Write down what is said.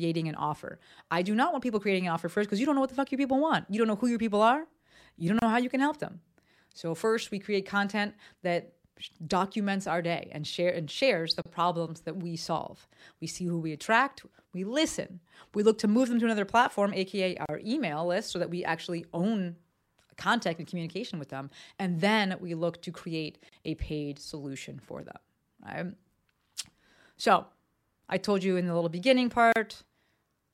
creating an offer. I do not want people creating an offer first because you don't know what the fuck your people want. You don't know who your people are. You don't know how you can help them. So first we create content that documents our day and share and shares the problems that we solve. We see who we attract, we listen. We look to move them to another platform, aka our email list, so that we actually own contact and communication with them, and then we look to create a paid solution for them right? So I told you in the little beginning part,